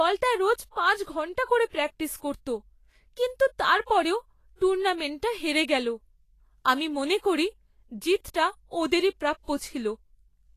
দলটা রোজ পাঁচ ঘন্টা করে প্র্যাকটিস করত, কিন্তু তারপরেও টুর্নামেন্টটা হেরে গেল। আমি মনে করি জিতটা ওদেরই প্রাপ্য ছিল।